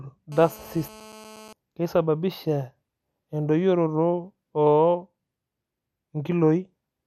duct cysts keisababisha endoyioroto oo Nkilooi?